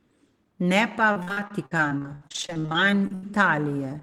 Ne pa Vatikana, še manj Italije.